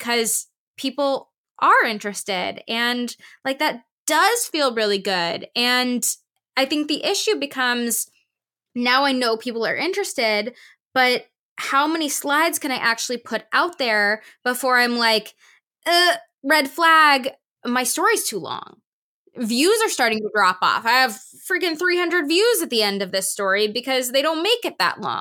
because people are interested and like that does feel really good. And I think the issue becomes now I know people are interested, but how many slides can I actually put out there before I'm like, uh, red flag, my story's too long. Views are starting to drop off. I have freaking 300 views at the end of this story because they don't make it that long.